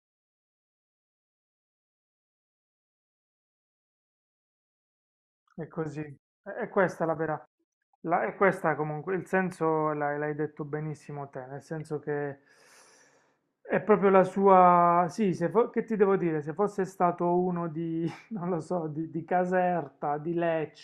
è così. E e questa è la vera... La, e questa comunque, il senso l'hai l'hai detto benissimo te, nel senso che è proprio la sua... Sì, se fo- che ti devo dire? Se fosse stato uno di, non lo so, di, di Caserta, di Lecce,